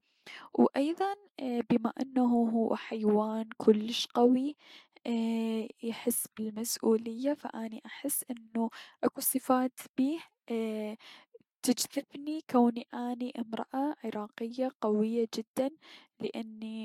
و ايضا بما انه هو حيوان كلش قوي ايي- يحس بلمسؤولية فاني احس اكو اكو صفات بيه ايي- تجذبني كوني اني امرأة عراقية قوية جدا لأني